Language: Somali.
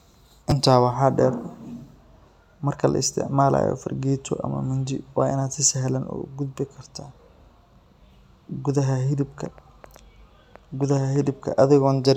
Intaa waxaa dheer, marka la isticmaalayo fargeeto ama mindi, waa in aad si sahlan ugu gudbi kartaa gudaha hilibka adigoon